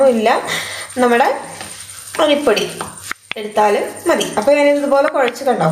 നമ്മുടെ അരിപ്പൊടി എടുത്താലും മതി അപ്പോൾ ഞാനിത് ഇതുപോലെ കുഴച്ച് കണ്ടോ